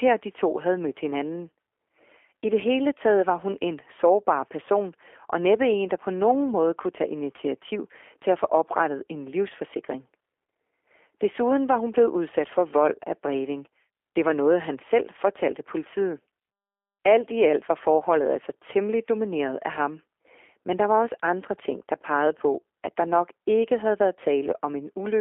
her, de to havde mødt hinanden. I det hele taget var hun en sårbar person, og næppe en, der på nogen måde kunne tage initiativ til at få oprettet en livsforsikring. Desuden var hun blevet udsat for vold af Breving. Det var noget, han selv fortalte politiet. Alt i alt var forholdet altså temmelig domineret af ham. Men der var også andre ting, der pegede på, at der nok ikke havde været tale om en ulykke